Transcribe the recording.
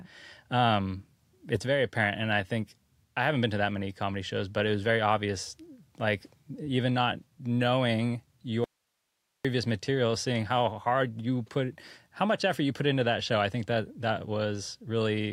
um, it's very apparent and I think I haven't been to that many comedy shows but it was very obvious like even not knowing your previous material, seeing how hard you put, how much effort you put into that show. I think that that was really